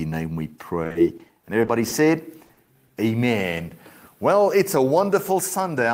name we pray. And everybody said, Amen. Well, it's a wonderful Sunday. I